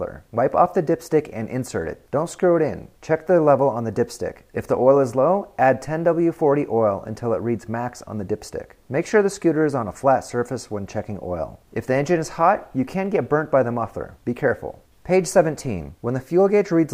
Wipe off the dipstick and insert it. Don't screw it in. Check the level on the dipstick. If the oil is low, add 10W40 oil until it reads max on the dipstick. Make sure the scooter is on a flat surface when checking oil. If the engine is hot, you can get burnt by the muffler. Be careful. Page 17, when the fuel gauge reads